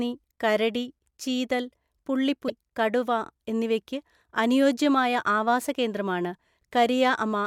കരടി, ചീതല്‍, പുള്ളിപ്പുലി, കടുവ എന്നിവയ്ക്ക് അനുയോജ്യമായ ആവാസ കേന്ദ്രമാണ് കരിയ അമ